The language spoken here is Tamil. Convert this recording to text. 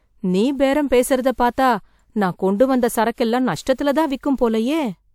நீ பேரம் பேசறத பாத்தா நான் கொண்டு வந்த சரக்கெல்லாம் நஷ்டத்துல தான் விக்கும் போலயே.